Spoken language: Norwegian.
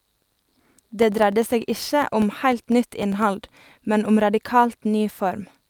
Det dreidde seg ikkje om heilt nytt innhald, men om radikalt ny form.